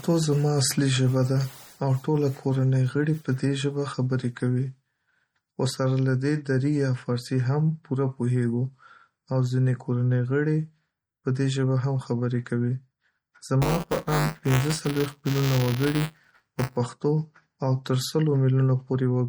زما اصلي ژبه ده او ټوله کورنۍ غړي په دې ژبه خبرې کوي، خو سره له دې دری یا فارسي هم پوره پوهیږو، او ځینې کورنۍ غړي په دې ژبه هم خبرې کوي. زما په آند پنځه څلویښت میلونه وګړي په پښتو او او تر سلو میلونو پوري